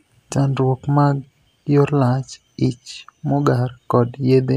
Chandruok mag yor lach, ich mogar, kod yedhe